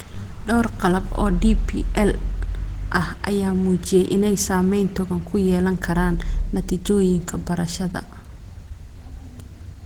Dhowr qalab oo DPL ah ayaa muujiyay inay saameyn togan ku yeelan karaan natiijooyinka barashada.